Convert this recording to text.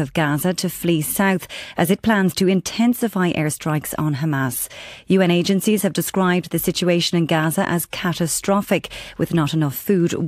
of Gaza to flee south as it plans to intensify airstrikes on Hamas. UN agencies have described the situation in Gaza as catastrophic, with not enough food,